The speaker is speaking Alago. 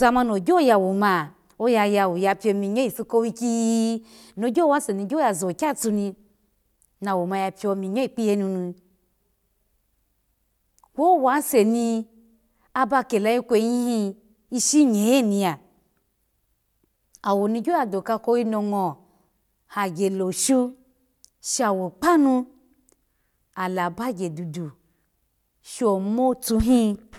ozamani ogyo yawu ma ayayawu ya piomunyo ifu ko wiki no gyo wase ni gyo ya zo kyatu ni na wo ma ya piominyo ikpiye nuni owaseni aba kela ikweyi hini ishi nye niya, awo ni gyo ya do ka ko yinongo hagya lashu shawu kpanu ala bagya dudu sho motu hin